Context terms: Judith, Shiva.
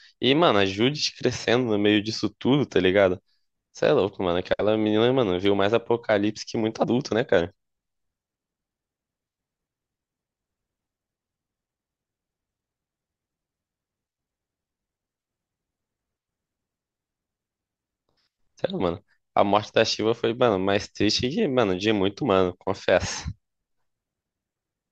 E, mano, a Judith crescendo no meio disso tudo, tá ligado? Cê é louco, mano, aquela menina, mano, viu mais apocalipse que muito adulto, né, cara? Cê é mano. A morte da Shiva foi, mano, mais triste que, mano, de muito humano, confesso.